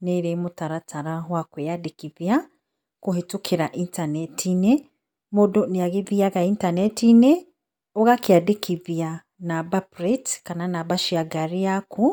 nĩ ĩrĩ mũtaratara wa kwĩyandĩkĩthia kũhetũkĩra intaneti-inĩ mũndũ nĩ agĩthiaga ĩntanetĩ-inĩ ũgakíĩndĩkithia [sc]number plates kana namba cia ngarĩ yakũ